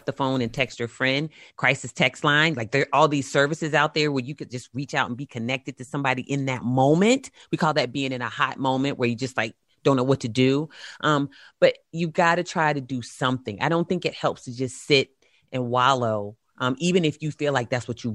the phone and text your friend, crisis text line. Like there are all these services out there where you could just reach out and be connected to somebody in that moment. We call that being in a hot moment where you just like don't know what to do. Um, but you got to try to do something. I don't think it helps to just sit and wallow. Um, even if you feel like that's what you